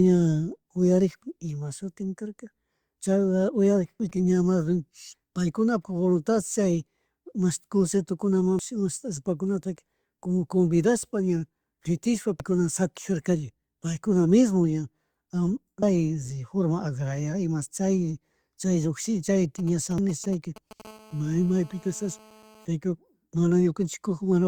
ña uyarikpi imashutimmi karka, chay uyarijika ña mari paykunapuk voluntad chay mashti conciertokumapush allpakunataka como convedashpa ña fitisha paykuna shaqui rirkari paykuna mismo ña layes, Reforma Agraria ima chay chay llullin chaytik ña shamugrin nishaka may maypikashash payka ñukanchik kug mana